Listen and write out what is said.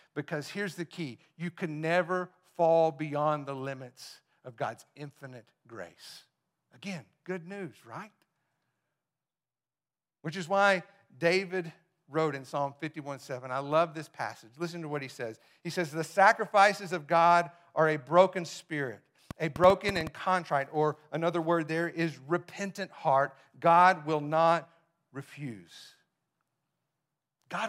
Because here's the key you can never fall beyond the limits of God's infinite grace. Again, good news, right? Which is why David wrote in Psalm 51 7. I love this passage. Listen to what he says. He says, The sacrifices of God are a broken spirit, a broken and contrite, or another word there is repentant heart. God will not refuse. God